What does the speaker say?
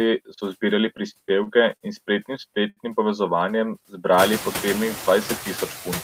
so zbirali prispevke in s spretnim spletnim povezovanjem zbrali potrebnih dvajset tisoč funtov.